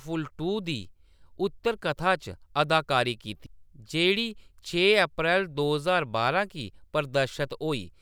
to दी उत्तर-कथा च अदाकारी कीती, जेह्‌‌ड़ी छे अप्रैल दो ज्हार बारां गी प्रदर्शत होई